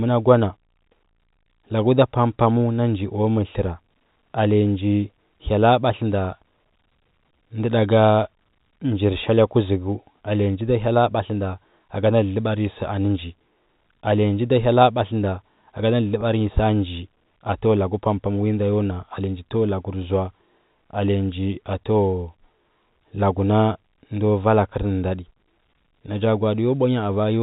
məna gwa na laku ɗa pam pamdu nan ji ku mər tsəra alya nji hyella batlinda ndo nɗa ga njir shallyo kuzukdu alya nji da hyella batlinda a ka nda lə ləbar nyi səu anə nji alya nji da heyella batlinda aka nda lələbar nyi səu a nə nji atəwa laku pampamdu uui nɗa yon a alna təwa akur zoa alya nji atəwa laku nan ɗo vala kərnənda di no nja gwa, a nɗi yo mbwanya ava, a